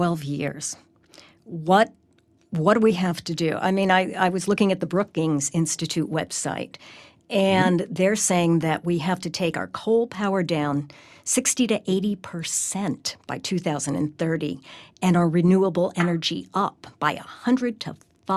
12 years what what do we have to do? I mean, I, I was looking at the Brookings Institute website, mm-hmm. and mm-hmm. they're saying that we have to take our coal power down 60 to 80 percent by 2030 and our renewable energy up by 100 to